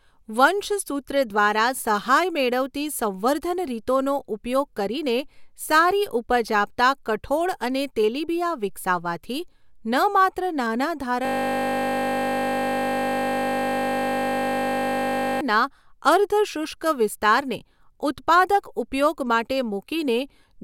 વંશસૂત્ર દ્વારા સહાય મેળવતી સંવર્ધન રીતોનો ઉપયોગ કરીને સારી ઉપજ આપતા કઠોળ અને તેલીબિયાં વિકસાવવાથી ન માત્ર નાના ધારક જમીનના અર્ધ શુષ્ક વિસ્તારને ઉત્પાદક ઉપયોગ માટે મૂકીને